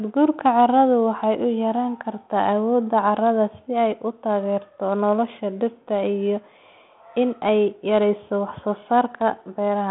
guurka carradu waxa uu yarayn karaa awoodda carrada si ay u taageerto nolosha dhirta iyo in ay yarayso wax-soo-saarka beeraha.